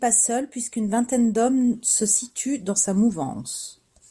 pas seul puisqu'une vingtaine d'hommes se situent dans sa mouvance.